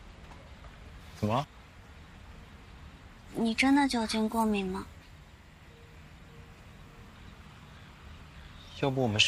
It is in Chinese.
怎么？你真的酒精过敏吗？要不我们试